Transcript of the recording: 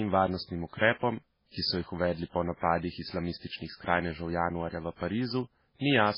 varnostnim ukrepom, ki so jih uvedli po napadih islamističnih skrajnežev januarja v Parizu, ni